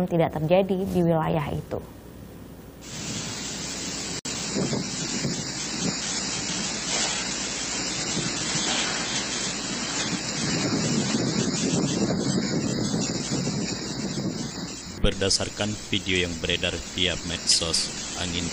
tidak terjadi di wilayah itu. Berdasarkan video yang beredar via medsos, angin